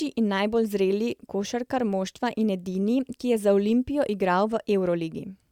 in najbolj zreli košarkar moštva in edini, ki je za Olimpijo igral v evroligi.